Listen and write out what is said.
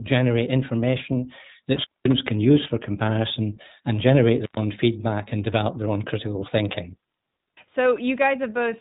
generate information that can use for comparison and generate own feedback and develop their own critical thinking. So you guys have both